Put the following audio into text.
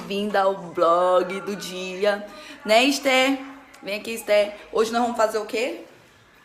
bem-vinda ao blog do dia, né, Esther? Vem aqui, Esther. Hoje nós vamos fazer o quê?